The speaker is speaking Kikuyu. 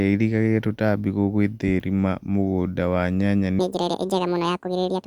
ĩgiragia tũtambi gũgĩthũrima mũgũnda wa nyanya nĩyo njĩra ĩrĩa njega mũno ya kũgirĩrĩria